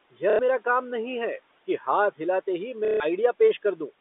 यह मेरा काम नहीं है कि हाथ हिलाते ही मैं आइडिया पेश कर दूं।